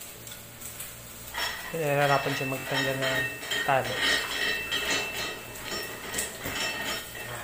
Nahihirapan siya magtanggal ng talo.